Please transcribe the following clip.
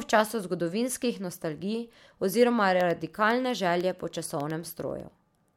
v času zgodovinskih nostalgij oziroma radikalne želje po časovnem stroju.